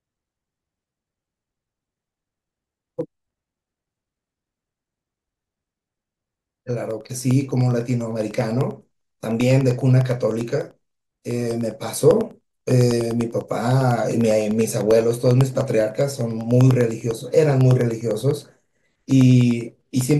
Claro que sí, como latinoamericano, también de cuna católica. eh, me pasó. eh, mi papá y mi- mis abuelos, todos mis patriarcas son muy religiosos, eran muy religiosos y, y